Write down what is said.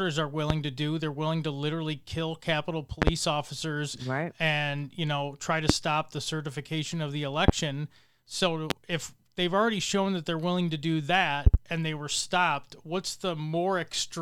are willing to do. They're willing to literally kill Capitol police officers right. and, you know, try to stop the certification of the election. So if they've already shown that they're willing to do that and they were stopped, what's the more extreme